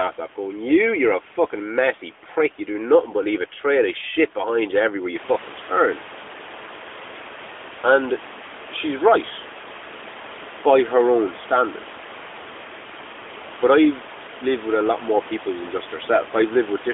ass off, going, You, you're a fucking messy prick. You do nothing but leave a trail of shit behind you everywhere you fucking turn. And she's right by her own standard. But I've lived with a lot more people than just herself. I've lived with